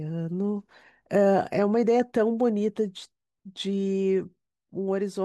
oceano, é é uma ideia tão bonita de, de um horizonte